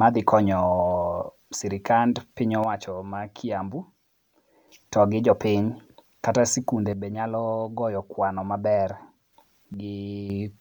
ma dhi konyo sirikand piny owacho ma Kiambu to gi jopiny. Kata sikunde be nyalo goyo kwano maber gi